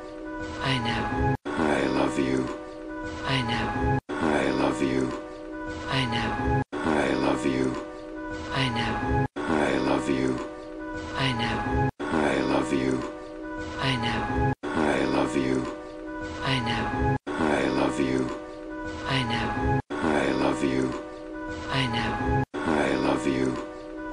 I know. I love you. I know. I love you. I know. I love you. I know. I love you. I know. I love you. I know. I love you. I know. I love you. I know. I love you. I know. I love you.